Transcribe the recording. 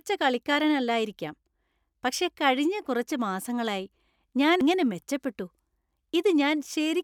കളിക്കാരനല്ലായിരിക്കാം, പക്ഷേ കഴിഞ്ഞ കുറച്ച് മാസങ്ങളായി ഞാൻ എങ്ങനെ മെച്ചപ്പെട്ടു! ഇത് ഞാൻ ശരിക്കും